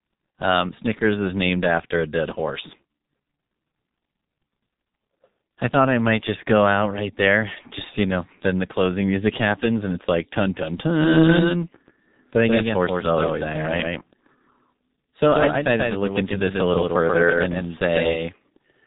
Um, Snickers is named after a dead horse. I thought I might just go out right there, just, you know, then the closing music happens and it's like, tun tun tun. But I guess horses always die, right? So I decided to look into this a little further and say,